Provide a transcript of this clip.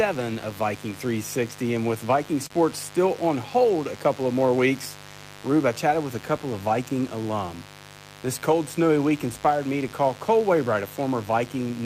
of Viking 360, and with Viking sports still on hold a couple of more weeks, Rube, I chatted with a couple of Viking alum. This cold, snowy week inspired me to call Cole Waybright, a former Viking